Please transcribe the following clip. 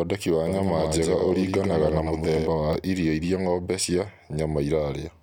ũthondeki wa nyama njega ũringanaga na mũthemba wa irio irĩa ng'ombe cia nyama irarĩa